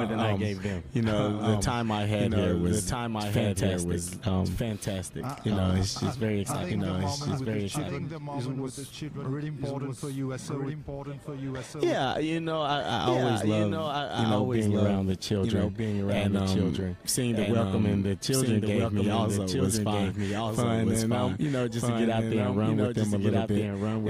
than I gave them. Oh, um, you know, the time I had here was fantastic. Um, you know, it's just very exciting. I think the moment with the children is, was really important for you. I uh, saw it. Yeah, you know, I, I always love you know, being around the children and um, seeing the welcoming the children gave me also was fun, fun, and um, you know, just to get out there and run